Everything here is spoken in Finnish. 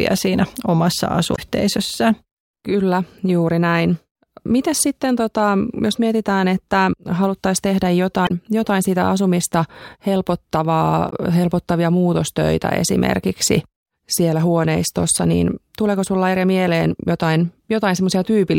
siinä omassa asuinyhteisössään. Kyllä, juuri näin. Miten sitten, tota, jos mietitään, että haluttaisiin tehdä jotain, jotain sitä asumista helpottavaa, helpottavia muutostöitä esimerkiksi siellä huoneistossa, niin tuleeko sulla eri mieleen jotain, jotain semmoisia tyypillisiä